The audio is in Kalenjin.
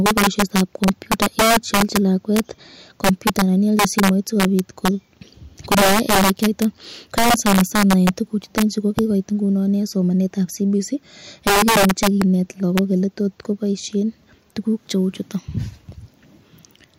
ko boisyetab computer ,imuch ialji lakwet simoit anan ko computer sikobit konae elekyayto boisyoni ,kiyoit ingunin eng somanetab kasari elekiboisyen tukuchu.